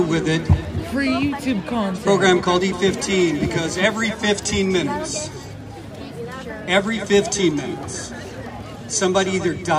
with it, free YouTube content. Program called E15 because every 15 minutes, every 15 minutes, somebody either